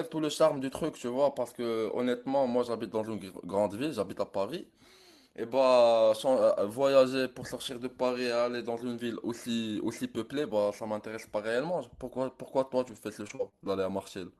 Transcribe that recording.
tout le charme du truc, tu vois. Parce que honnêtement, moi, j'habite dans une gr- grande ville, j'habite à Paris. Et bah, sans- euh, euh, voyager pour sortir de Paris et aller dans une ville aussi, aussi peuplée, bah, ça m'intéresse pas réellement. Pourquoi, pourquoi toi tu fais ce choix d'aller à Marseille?